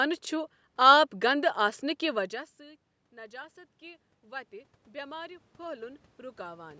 چھ آب گنٛدٕ آسنہٕ کہِ وجہہ سۭتۍ نجاست کہِ وتہِ بٮ۪مار پھٔہلُن رکاوان